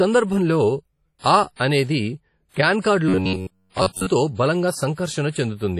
సందర్భంలో అ అనేది కాన్కార్డ్లోని అచ్చుతో బలంగా సంకర్షణ చెందుతుంది.